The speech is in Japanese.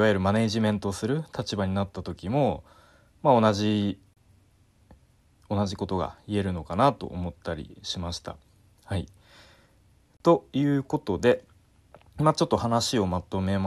わゆるマネージメントをする立場になった時も、まあ、同じ同じことが言えるのかなと思ったりしました。はい、ということで、まあ、ちょっと話をまとめ